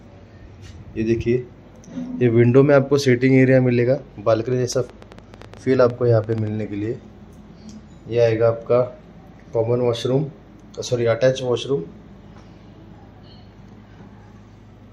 ये देखिए ये विंडो में आपको सीटिंग एरिया मिलेगा बालकनी जैसा फील आपको यहाँ पे मिलने के लिए ये आएगा आपका common washroom sorry attach washroom